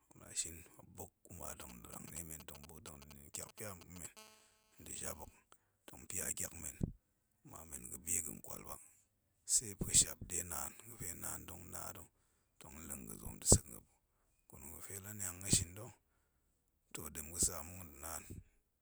muop la shin muop buk kuma tong da̱ nin tyakpya pa̱men nda̱ jap hok, tong pya tyak men, kuma men ga̱bi ga̱n kwa ba, tse a puco shap de naan ga̱fe naan dong na te tong leng ga̱ zoom nsak gurum ga̱fe baniang ga̱ shin ta̱ too ɗem ga̱tsa muk nda̱ naan,